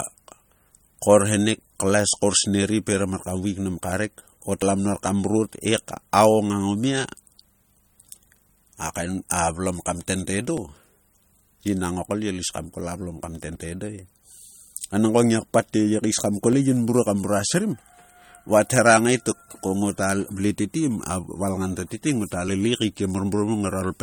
kaorhenek, kles, kaor snerip eriemar kam oi vaek mnam ka krek, o tlua mnor kam mrot hek ay ngang o mia, a kain, a vlom ka mten to edo, yin a ngokol ye io is kam, kol a vlom ka mten to edo e. Enanko ngiak pa te ye kais kam kol he yim mruo kam mrua srim, va thera ngae tok, ko ngota vle tete, a valngan to tete ngota lilei kaikiem mor mruo mo ngora ro